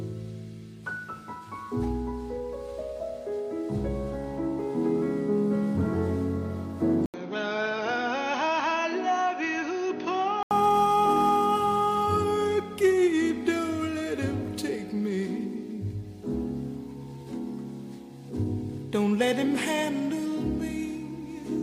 Don't let him handle me